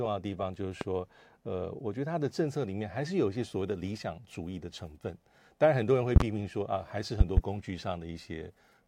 要的地方就是说，呃，我觉得他的政策里面还是有一些所谓的理想主义的成分，当然很多人会批评说啊，还是很多工具上的一些